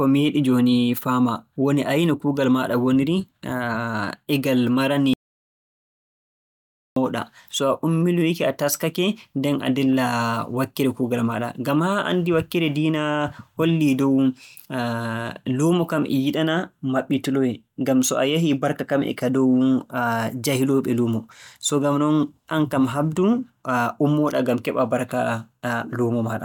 mi yiɗi jooni faama, woni a yi'ii no kuugal maaɗa woniri. e ngal marani ummilowaa-ɗaa, so a ummilowake a taskake nden a dilla wakkere kuugal maaɗa. Ngam maa a anndi wakkere diina hollii dow luumo e yiɗanaa mattilowee, ngam to a yahii barka kan e ka dow jahilowooɓe luumo. So ngam non, aan kam haɓdu, ummilowoo-ɗaa ngam keɓaa barkaa luumo maaɗa,